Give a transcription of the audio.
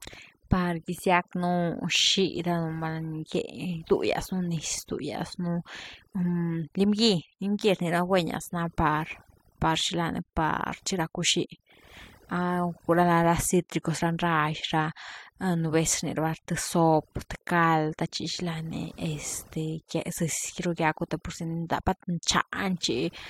Par gisiack nú xíh danunu val’na gie, giduias nú niz gidu’ias nú lim gy-lim gy rni rava guenias na par-par xila par chi racku xíh, gulá ra cítricos, raq ndrax ra, nú vez rni raba th sop th cald th te chi xilani, este zesy ru giacku te pursi, pat nxani chi